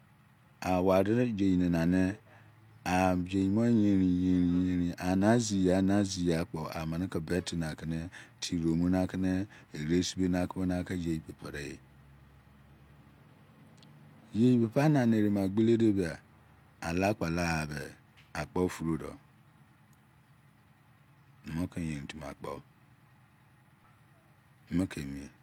a wari yei nane abi yeimo everin, eye nin anazia ena zia kpo amene betebe kake tiri omu ere sibe nake bo yeibe per eyi, yeise na nake erema seledebia aragha akpo oprudo, mo ke eyerin timi akpo, mokemi